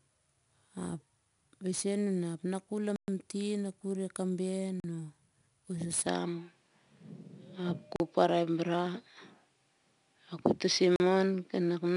ap besen uh nap. Na ku lamtin ap ku re kaben oh ku sasam ap ku parai a bra ap ku tasimon kanak nah